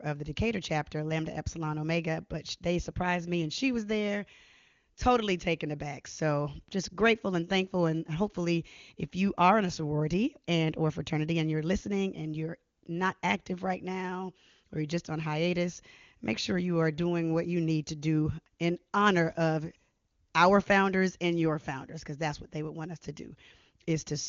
of the Decatur chapter, Lambda Epsilon Omega, but they surprised me and she was there. Totally taken aback. So just grateful and thankful. And hopefully, if you are in a sorority and or fraternity and you're listening and you're not active right now or you're just on hiatus, make sure you are doing what you need to do in honor of our founders and your founders because that's what they would want us to do is to